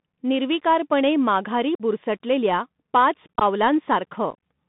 निर्वीकारपणे माघारी बुरसटलेल्या पाच पावलांसारखं